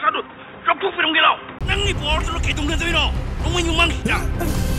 sa du lok thuk phi dong ge lao nang ni por lo ke dong ge zui no no mo nyung mang ya